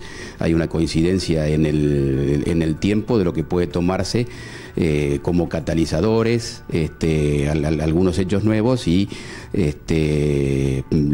hay una coincidencia en el, tiempo de lo que puede tomarse eh, como catalizadores este, algunos hechos nuevos y este, las